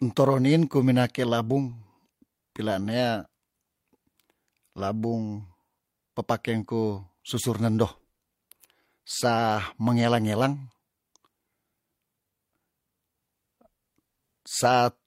ntoro niin kumina ke labung peilaan nea labung pepakeng ku susur nendo sa mengela ngelang sat